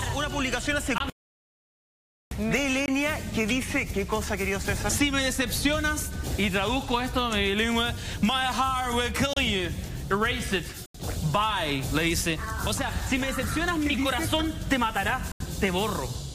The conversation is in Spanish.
una publicación hace... Ah. de Lenia que dice, ¿qué cosa, querido César? Si me decepcionas, y traduzco esto mi lengua, my heart will kill you, erase it, bye, le dice. O sea, si me decepcionas, mi corazón te matará, te borro.